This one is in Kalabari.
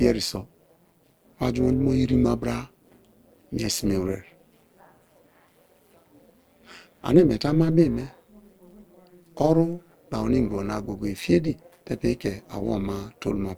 fieri̠ so̠ wa jumo jumo erima bra mi̠e simewere. Ane miete ama-a bii me oru̠ dabo na ingiba na goye-goye fiyedin te piki awomema toluma